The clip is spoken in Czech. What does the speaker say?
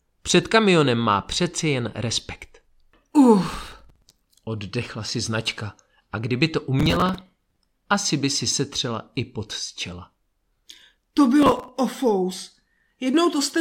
Před kamionem má přeci jen respekt. Uf, oddechla si značka a kdyby to uměla, asi by si setřela i pod z čela. To bylo ofous. Jednou to s